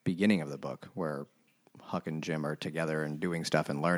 beginning of the book where Huck and Jim are together and doing stuff and